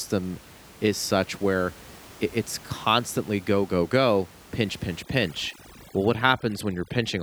system is such where it's constantly go go go, pinch pinch pinch. Well, what happens when you're pinching